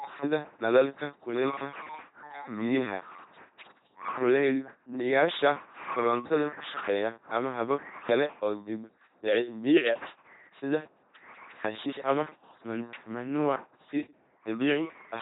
sitha nalalka kulelka biyaha, kulel yasha korantadha ku shaqeya ama habab kale dabici ah sitha xashish ama mandoriyaha, manua si dabici ah